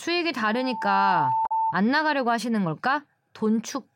수익이 다르니까 안 나가려고 하시는 걸까? 돈축협회.